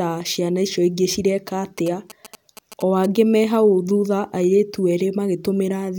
ciana icio ingĩ cireka atĩa o angĩ me hau thutha airitu angĩ magĩtũmĩra